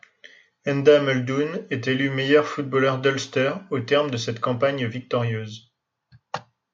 Enda Muldoon est élu meilleur footballeur d’Ulster au terme de cette campagne victorieuse.